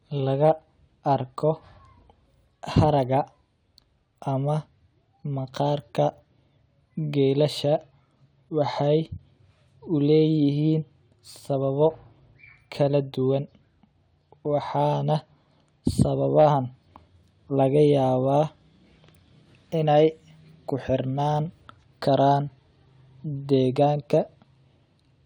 laga arko haraga ama maqaarka geelasha waxeey uleeyihiin sababo kala duban waxaana sababahan laga yaaba inaay kuxirnaan karaan deeganka,